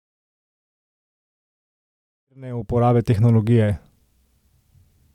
Spet smo pri vprašanju primerne uporabe tehnologije.